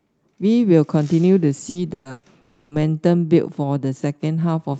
we will continue to see the momentum build for the second half of